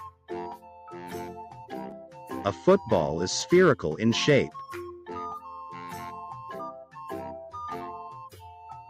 A football is spherical in shape.